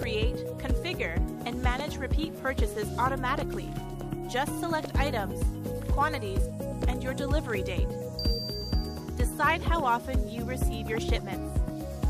create, configure, and manage repeat purchases automatically just select items, quantities, and your delivery date. Decide how often you receive your shipments.